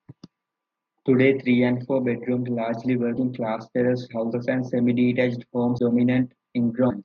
Today three and four-bedroomed, largely working class terraced houses and semi-detached homes dominate Egremont.